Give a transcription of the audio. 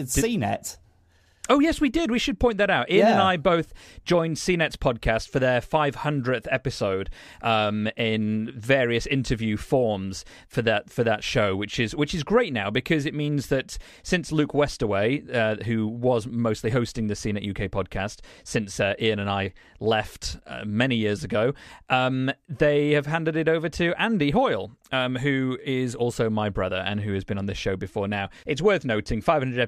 did, did CNET. Oh, yes, we did. We should point that out. Ian yeah. and I both joined CNET's podcast for their 500th episode um, in various interview forms for that for that show, which is which is great now because it means that since Luke Westaway, uh, who was mostly hosting the CNET UK podcast since uh, Ian and I left uh, many years ago, um, they have handed it over to Andy Hoyle, um, who is also my brother and who has been on this show before now. It's worth noting 500